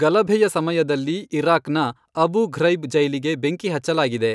ಗಲಭೆಯ ಸಮಯದಲ್ಲಿ ಇರಾಕ್ನ Abu Ghraib ಜೈಲಿಗೆ ಬೆಂಕಿ ಹಚ್ಚಲಾಗಿದೆ.